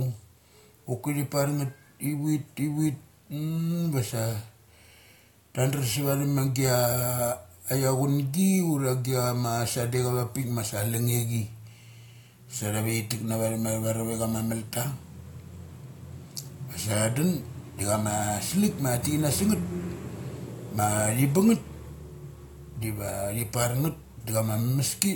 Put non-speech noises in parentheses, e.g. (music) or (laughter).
choki thi parngeth ivit, ivit (hesitation) vasa tan drum suva thum agia achiaungi ura nama gia sade cha ava pik masa chama langne chi sav tha ve thi tekna nani athova rovek ama malta (noise) vass tha dun, da cha ma slik ma tha tik kana sangeth, (noise) ma thi bung ngeth diva thi par ngeth da chama ma mes ki